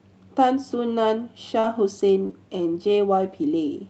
Tan Soo Nan Shah Hussain and J Y Pillay